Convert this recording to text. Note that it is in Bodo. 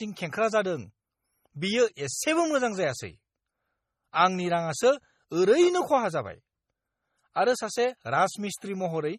खेंख्रा जादों-बेयो एसेबो मोजां जायासै, आंनि राङासो ओरैनो खहा जाबाय, आरो सासे राजमिस्त्री महरै